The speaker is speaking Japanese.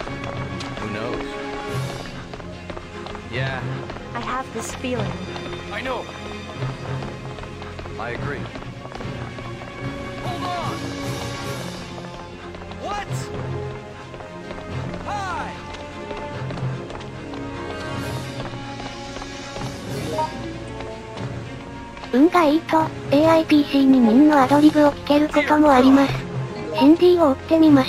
I have this feeling. I know. I agree. 運がいいと、AIPC にミのアドリブを聞けることもあります。シンディを追ってみま